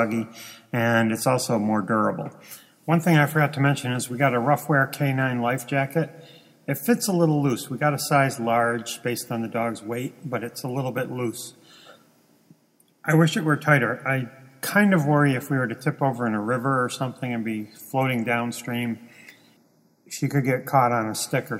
and it's also more durable. One thing I forgot to mention is we got a Ruffwear K9 life jacket. It fits a little loose. We got a size large based on the dog's weight, but it's a little bit loose. I wish it were tighter. I kind of worry if we were to tip over in a river or something and be floating downstream, she could get caught on a stick or